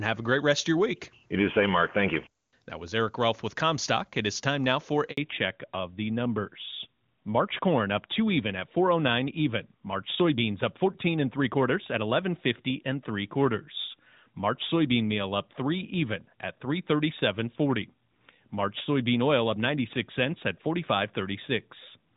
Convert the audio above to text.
have a great rest of your week. You do the same, Mark. Thank you. That was Eric Relph with Commstock. It is time now for a check of the numbers. March corn up two even at 409 even. March soybeans up 14 and three quarters at 1150 and three quarters. March soybean meal up three even at 337.40. March soybean oil up 96 cents at 45.36.